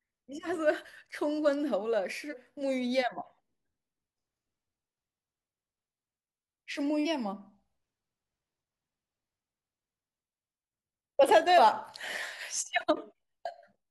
一下子冲昏头了，是沐浴液吗？是沐浴液吗？我猜对了，